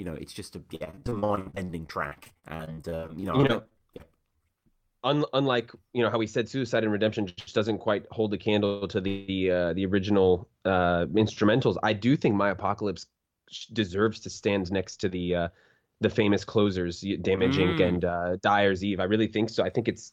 know, it's just a yeah, it's a mind bending track. And um, you know, you know yeah. Un- unlike you know how we said Suicide and Redemption just doesn't quite hold a candle to the uh, the original uh, instrumentals. I do think My Apocalypse deserves to stand next to the uh, the famous closers, Damage mm. Inc. and uh, Dyer's Eve. I really think so. I think it's